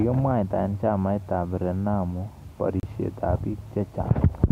Kikimwaitae chamait ab Renamo barisyet ab biik chechaang